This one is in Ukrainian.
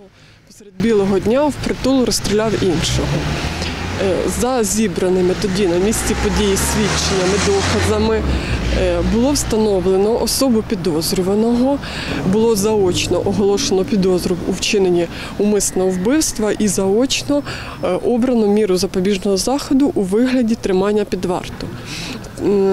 посеред білого дня в притул розстріляв стріляв іншого. Е, за зібраними тоді на місці події свідченнями, доказами е, було встановлено особу підозрюваного, було заочно оголошено підозру у вчиненні умисного вбивства і заочно е, обрано міру запобіжного заходу у вигляді тримання під варту. Е,